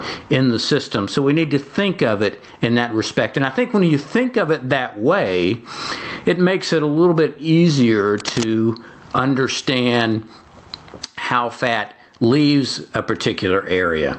in the system. So we need to think of it in that respect. And I think when you think of it that way, it makes it a little bit easier to understand how fat leaves a particular area.